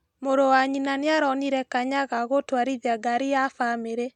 Mũrũ wa nyina nĩaronire kanya ga gũtwarithia ngari ya famĩrĩ.